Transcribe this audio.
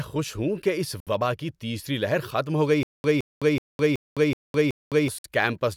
خوش ہوں کہ اس وبا کی تیسری لہر ختم ہو گئی واپس کیمپس